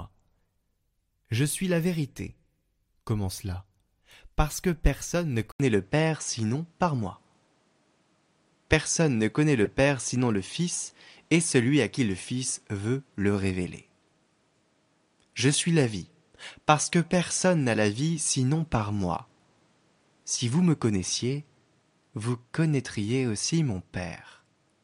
Je suis la vérité. Comment cela Parce que personne ne connaît le Père sinon par moi. Personne ne connaît le Père sinon le Fils et celui à qui le Fils veut le révéler. Je suis la vie, parce que personne n'a la vie sinon par moi. Si vous me connaissiez, vous connaîtriez aussi mon Père.